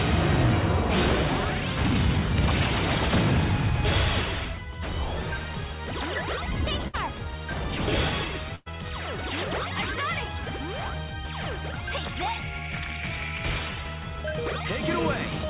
Take it away.